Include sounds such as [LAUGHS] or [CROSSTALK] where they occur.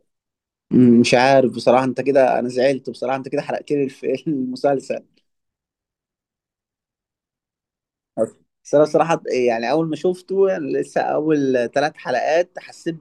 م- مش عارف بصراحة انت كده انا زعلت بصراحة انت كده حرقت لي الف- [LAUGHS] المسلسل بس انا بصراحة يعني اول ما شفته يعني لسه اول ثلاث حلقات حسيت